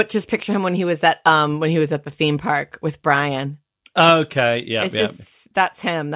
But just picture him when he was at um when he was at the theme park with Brian. Okay, yeah, it's yeah. just that's him.